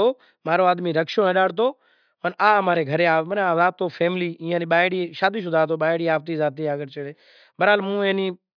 بھنڈارو زیماڑے پسے سجی رات رماسیئاں ورے تقریبن بارے